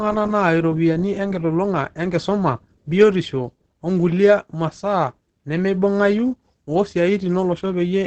naa iropiyani enkilulunga e nkisuma, biotisho ongulia masaa nemeibungayu oosiatin olosho peyie